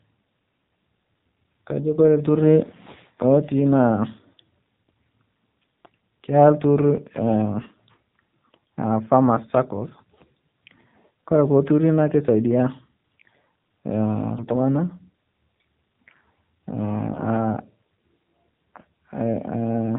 kajo Kore ltururi lotii naa ketai ltururi a famas sakos Kore kulo ltururi naa keisadia a ltunganak aa